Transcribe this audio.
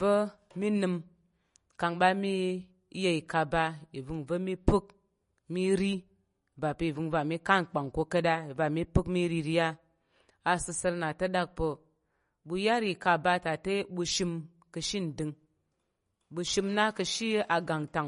va̱ mi nəm kang ɓa mi i ika ba va̱nve mi pək mi ri ɓa pa̱ i vəngva̱ mi ɓa kwa ko ka̱t a iva̱ pak mi riri a asəsa̱l na to dak pa̱ ɓu yər i ka̱ ɓa ta te ɓu səm ka̱ she ndeng ɓu she na ka shi a gantang